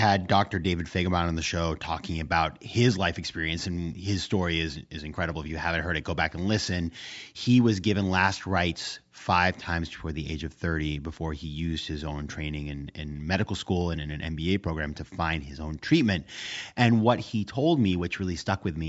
had Dr. David Fajgenbaum on the show talking about his life experience, and his story is is incredible. If you haven't heard it, go back and listen. He was given last rites five times before the age of 30 before he used his own training in, in medical school and in an MBA program to find his own treatment. And what he told me, which really stuck with me,